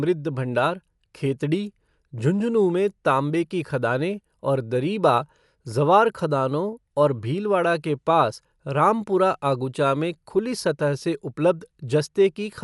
समृद्ध भंडार, खेतड़ी, झुंझुनू में तांबें की खदानें, और दरीबा, ज़वार खदानों और भीलवाड़ा के पास रामपुरा आगुचा में खुली सतह से उपलब्ध जस्ते की